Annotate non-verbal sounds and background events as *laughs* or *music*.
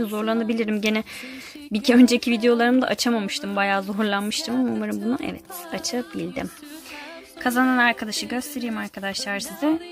zorlanabilirim. Gene bir *laughs* önceki videolarımda açamamıştım. Bayağı zorlanmıştım ama umarım bunu evet açabildim. Kazanan arkadaşı göstereyim arkadaşlar size.